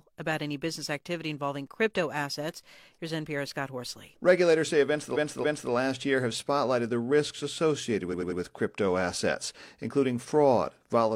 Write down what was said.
about any business activity involving crypto assets. Here's NPR's Scott Horsley. Regulators say events of the last year have spotlighted the risks associated with crypto assets, including fraud,